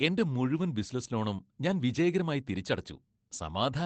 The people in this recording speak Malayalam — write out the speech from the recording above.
എന്റെ മുഴുവൻ ബിസിനസ്സ് ലോണും ഞാൻ വിജയകരമായി തിരിച്ചടച്ചു, സമാധാനമായി.